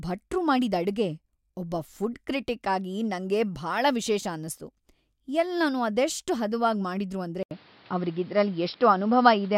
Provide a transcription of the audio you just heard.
ಭಟ್ರು ಮಾಡಿದ್ ಅಡ್ಗೆ, ಒಬ್ಬ ಫುಡ್‌ ಕ್ರಿಟಿಕ್‌ ಆಗಿ, ನಂಗೆ ಭಾಳ ವಿಶೇಷ ಅನ್ಸ್ತು, ಎಲ್ಲನೂ ಅದೆಷ್ಟ್‌ ಹದವಾಗ್ ಮಾಡಿದ್ರು ಅಂದ್ರೆ ಅವ್ರಿಗಿದ್ರಲ್ಲ್ ಎಷ್ಟ್ ಅನುಭವ ಇದೆ